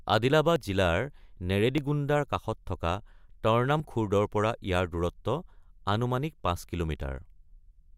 আদিলাবাদ জিলাৰ নেৰেডিগোণ্ডাৰ কাষত থকা তৰ্নাম খুৰ্দৰ পৰা ইয়াৰ দূৰত্ব আনুমানিক ৫ কিলোমিটাৰ।